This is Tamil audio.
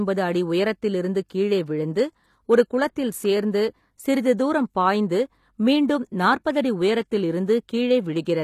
ஐம்பது அடி உயரத்திலிருந்து கீழே விழுந்து, ஒரு குளத்தில் சேர்ந்து, சிறிது தூரம் பாய்ந்து, மீண்டும் நாற்பது அடி உயரத்தில் இருந்து கீழே விழுகிறது.